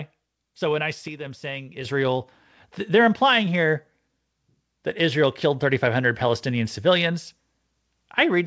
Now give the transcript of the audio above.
So when I see them saying Israel, th- they're implying here that Israel killed 3,500 Palestinian civilians. I read